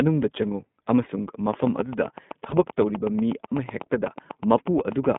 ꯃꯅꯨꯡꯗ ꯆꯪꯎ ꯑꯃꯁꯨꯡ ꯃꯐꯝ ꯑꯗꯨꯗ ꯊꯕꯛ ꯇꯧꯔꯤꯕ ꯃꯤ ꯑꯃꯍꯦꯛꯇꯗ ꯃꯄꯨ ꯑꯗꯨꯒ